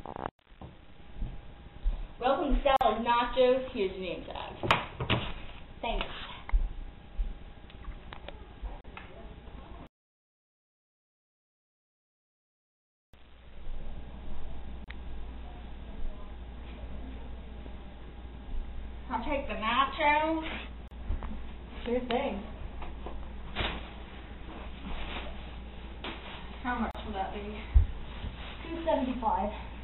Welcome to Salad Nachos. Here's your name tag. Thanks. I'll take the nachos. Sure thing. How much will that be? 275.